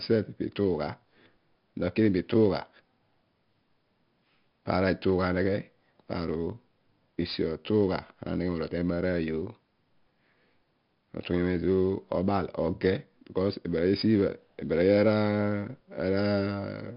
‘z’ ituugha eneghe morol tema arooy. utughiniom ezo obal no ge.